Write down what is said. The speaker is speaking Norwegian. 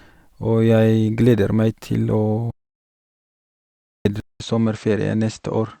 Og jeg gleder meg til å bedre sommerferie neste år.